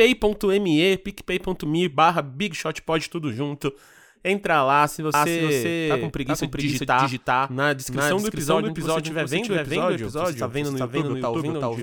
picpay.me, picpay.me barra BigShotPod, tudo junto entra lá. Se você tá com preguiça de digitar, na descrição do episódio, onde você estiver vendo o episódio, se você está vendo no YouTube ou está ouvindo, onde